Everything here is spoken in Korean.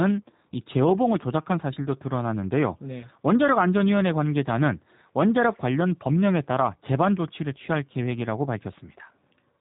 이 제어봉을 조작한 사실도 드러났는데요 네. 원자력 안전위원회 관계자는 원자력 관련 법령에 따라 재반 조치를 취할 계획이라고 밝혔습니다.